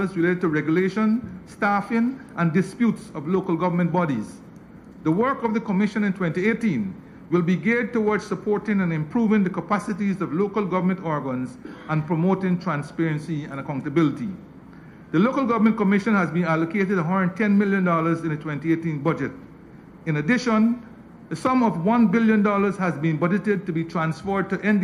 related to regulation, staffing, and disputes of local government bodies. The work of the Commission in 2018 will be geared towards supporting and improving the capacities of local government organs and promoting transparency and accountability. The Local Government Commission has been allocated $110 million in the 2018 budget. In addition, the sum of $1 billion has been budgeted to be transferred to